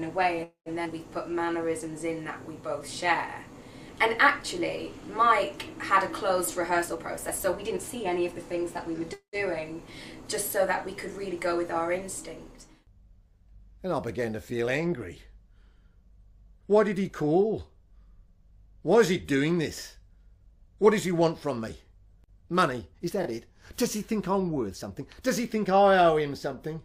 a way, and then we put mannerisms in that we both share. And actually, Mike had a closed rehearsal process, so we didn't see any of the things that we were doing, just so that we could really go with our instinct. And I began to feel angry. Why did he call? Why is he doing this? What does he want from me? Money. Is that it? Does he think I'm worth something? Does he think I owe him something?